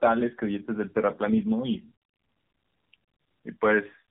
totales creyentes del terraplanismo y, y pues